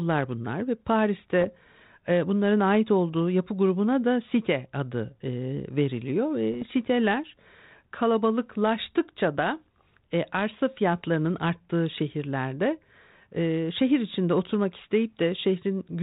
yollar bunlar ve Paris'te e, bunların ait olduğu yapı grubuna da site adı e, veriliyor ve siteler kalabalıklaştıkça da arsa fiyatlarının arttığı şehirlerde şehir içinde oturmak isteyip de şehrin